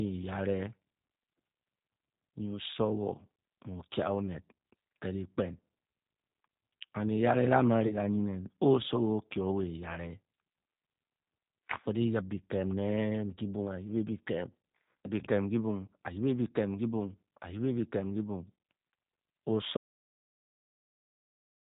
eyare nyi osowo mu okiaa onet ke’ dyikpen, and eyare ke a’mn ari ka’nyi nen e-osowo o-kyi o-wo eyare a kpet yip byiken kibong osowo